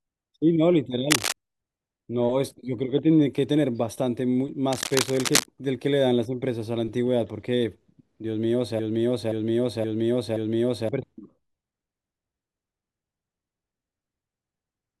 Sí, no, literal. No, es, yo creo que tiene que tener bastante mu- más peso del que, del que le dan las empresas a la antigüedad, porque, Dios mío, o sea, persona,